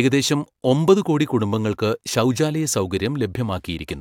ഏകദേശം ഒമ്പതു കോടി കുടുംബങ്ങൾക്ക് ശൗചാലയ സൗകര്യം ലഭ്യമാക്കിയിരിക്കുന്നു.